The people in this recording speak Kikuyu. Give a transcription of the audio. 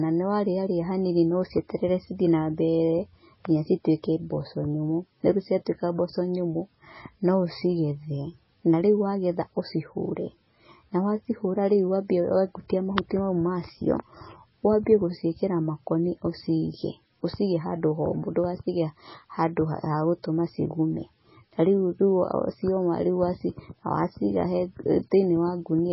nĩ wa rĩa rĩa hanini no ũcieterere cithiĩ na mbere nginya citwĩke mboco nyũmũ. Na rĩu ciatwĩka mboco nyũmũ, no ũcigethe. Na rĩu wagetha ũcihũre. Na wacihũra rĩu wambe wagũtia mahuti mau macio wambie gũciĩkĩra makũnia ũciige. Ũciige handũ homũ ndũgacige handũ ha gũtũma cigume. Na rĩu cioma uciige thĩinĩ wa ngũnia